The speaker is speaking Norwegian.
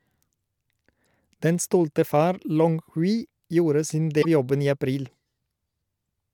Den stolte far Long Hui gjorde sin av jobben i april.